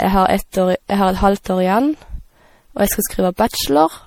jeg har ett år i Jeg har et halvt år igjen, og jeg skal skrive bachelor.